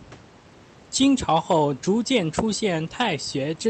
清朝后逐渐出现太学之